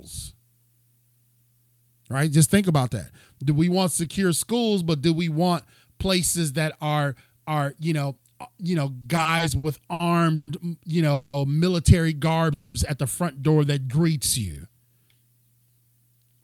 Right? Just think about that. Do we want secure schools, but do we want places that are are, you know, you know, guys with armed, you know, military garbs at the front door that greets you?